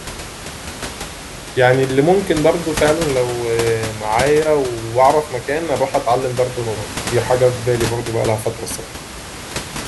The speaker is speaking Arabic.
يعني اللي ممكن برضو فعلا لو آه، معايا واعرف مكان اروح اتعلم ضرب نار دي حاجه في بالي برضو بقى لها فتره الصراحه